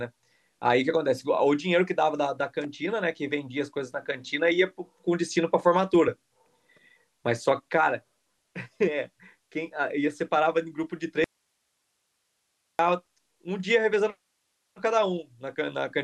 né? Aí o que acontece? O dinheiro que dava da, da cantina, né, que vendia as coisas na cantina, ia pro- com destino pra formatura. Mas só, que, cara, é, quem, ah, ia separava em grupo de três ficar um dia revezando cada um na, can- na